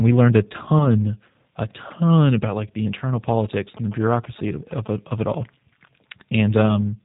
we learned a ton a ton about like the internal politics and the bureaucracy of, of, of it all. And um,